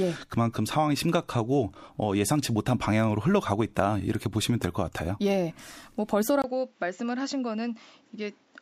예. 그만큼 상황이 심각하고 어, 예상치 못한 방향으로 흘러가고 있다. 이렇게 보시면 될 것 같아요. 예. 뭐 벌써라고 말씀을 하신 거는 이게